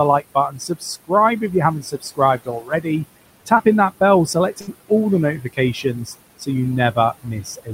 the like button, subscribe subscribe if you haven't subscribed already, tapping that bell, selecting all the notifications so you never miss a